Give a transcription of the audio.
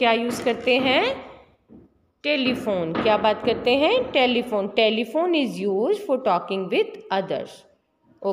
क्या यूज़ करते हैं टेलीफोन क्या बात करते हैं telephone telephone is use for talking with others